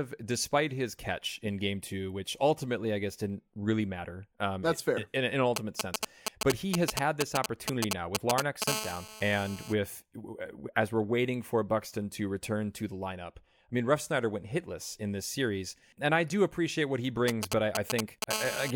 of despite his catch in game two, which ultimately I guess didn't really matter. Um, That's fair. In, in, in, an ultimate sense. But he has had this opportunity now with Larnach sent down and with as we're waiting for Buxton to return to the lineup. I mean, Refsnyder went hitless in this series, and I do appreciate what he brings. But I, I think I, again,